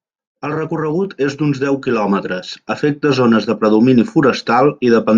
El recorregut és d'uns deu quilòmetres, afecta zones de predomini forestal i de